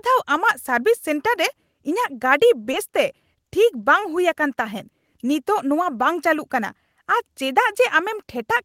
ᱫᱷᱟᱣ ᱟᱢᱟᱜ service centre ᱨᱮ ᱤᱧᱟᱜ ᱜᱟᱹᱰᱤ ᱵᱮᱥ ᱛᱮ ᱴᱷᱤᱠ ᱵᱟᱝ ᱦᱩᱭ ᱟᱠᱟᱱ ᱛᱟᱦᱮᱸᱜ ᱾ ᱱᱤᱛᱚᱜ ᱱᱚᱶᱟ ᱵᱟᱝ ᱪᱟᱹᱞᱩᱜ ᱠᱟᱱᱟ ᱟᱨ ᱪᱮᱫᱟᱜ ᱡᱮ ᱟᱢᱮᱢ ᱴᱷᱮᱴᱟᱜ